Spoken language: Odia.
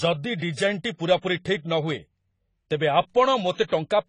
ଯଦି ଡିଜାଇନ୍‌ଟି ପୂରାପୂରି ଠିକ୍ ନ ହୁଏ, ତେବେ ଆପଣ ମୋତେ ଟଙ୍କା